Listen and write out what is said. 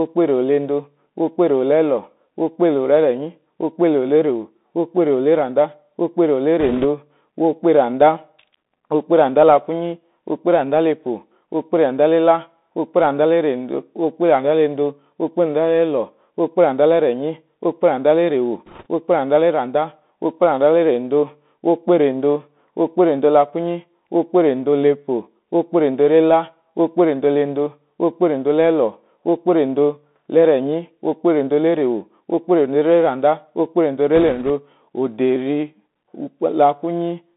úwókpêrèwòlendo, úwókpêrèwòlɛ́lɔ̀, úwókpêrèwòlɛ́rɛ̀nyí, úwókpêrèwòlérèwò, úwókpêrèwòlɛ́ràndá, úwókpêrèwòlérendo, úwóekpéeràndá, úwóekpéeràndálakúnyí, úwóekpéeràndálepò, úwóekpéeràndálɛ́lá, úwóekpéeràndálendo, úwóekpéeràndálɛ́lò, úwóekpéeràndálɛ́rɛ̀nyi, úwóekpéeràndálérèwò, úwóekpéeràndálɛ́ràndá, úwóekpéeràndálérendo, úwóekpéerendo, úwóekpéerendolakwúnyí, úwóekpéerendolepò, úwóekpéerendolɛ́lá, úwóekpéerendolendo, úwóekpéerendolɛ́lɔ̀, úwóekpéerendolɛ́rɛ̀nyí, úwóekpéerendolérèwò, úwóekpéerendolɛ́ràndá, úwóekpéerendolérendo, òdèri, lakúnyí,